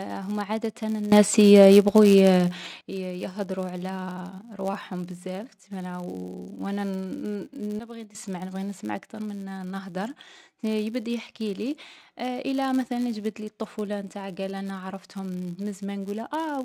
هما عادة الناس يبغوا ي-يهدروا على رواحهم بزاف وأنا نبغي نسمع، نبغي نسمع أكتر من نهدر يبدي يحكي لي إلى مثلاً يجبدلي الطفولة قال أنا عرفتهم من زمان، نقوله آه